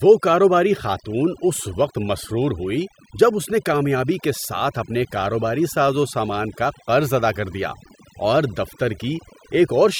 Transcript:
وہ کاروباری خاتون اس وقت مسرور ہوئی جب اس نے کامیابی کے ساتھ اپنے کاروباری ساز و سامان کا قرض ادا کر دیا اور دفتر کی ایک اور